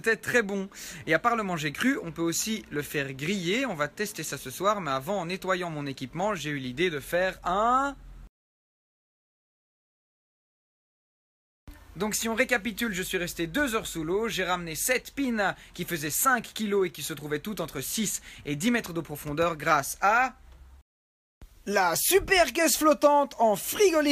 très bon. Et à part le manger cru, on peut aussi le faire griller. On va tester ça ce soir, mais avant, en nettoyant mon équipement, j'ai eu l'idée de faire un... Donc si on récapitule, je suis resté deux heures sous l'eau, j'ai ramené 7 pines qui faisaient 5 kilos et qui se trouvaient toutes entre 6 et 10 mètres de profondeur grâce à... La super caisse flottante en frigolite